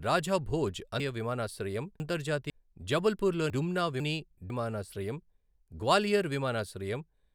రాజా భోజ్ అంతర్జాతీయ విమానాశ్రయం, జబల్పూర్లోని డుమ్నా విమానాశ్రయం, గ్వాలియర్ విమానాశ్రయం,